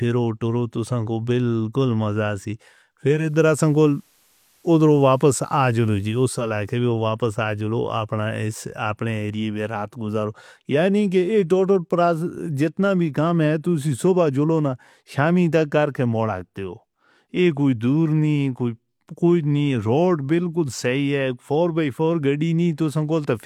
پھر اوہ ٹوروں تسان کو بلکل مزہ سی۔ پھر ادھرہ سان کو ادھرہ واپس آ جڑو جی اس علاقے بھی واپس آ جڑو اپنے ایریے ویرات گزارو، یعنی کہ ایک توٹوڑ جتنا بھی کام ہے تسی صبح جڑو نہ شامیں تک کار کے موڑ آتے ہو۔ ایک کوئی دور نہیں، کوئی نہیں روڈ بلکل صحیح ہے۔ فور بائی فور گڑی نہیں تسان کو تا